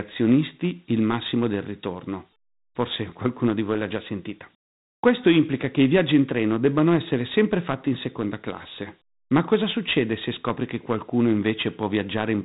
azionisti il massimo del ritorno. Forse qualcuno di voi l'ha già sentita. Questo implica che i viaggi in treno debbano essere sempre fatti in seconda classe. Ma cosa succede se scopri che qualcuno invece può viaggiare in